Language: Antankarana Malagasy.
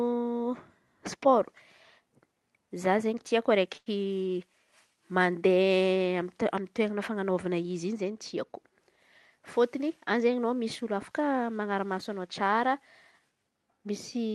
spaôro za izen̈y tiako araiky mande amy amy toerana fanahivana izy. Izay ny tiako fôtony an̈y zey ianô misy olo afaka manara maso anô tsara misy